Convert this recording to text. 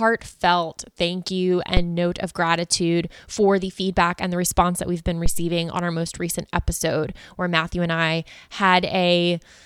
heartfelt thank you and note of gratitude for the feedback and the response that we've been receiving on our most recent episode, where Matthew and I had a